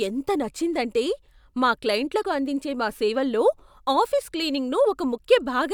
ఎంత నచ్చిందంటే, మా క్లెయింట్లకు అందించే మా సేవల్లో ఆఫీస్ క్లీనింగ్ను ఒక ముఖ్య భాగంగా